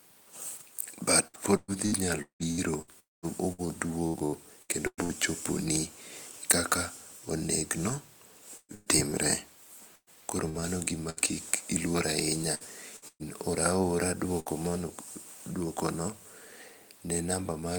but pod odhi nyalo biro obo duogo kendo obo choponi kaka onego otimre. Koro mano gima kik iluor ahinya. In or aora dwoko mano dwoko no ne namba mar